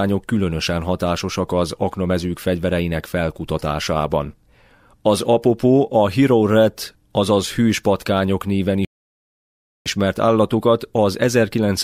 különösen hatásosak az aknamezők fegyvereinek felkutatásában. Az apopó, a Hero Red, azaz hűs patkányok néven ismert állatokat az